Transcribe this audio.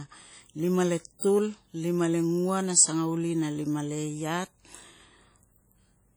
lima le tul, lima lengua na sangauli na lima le iat,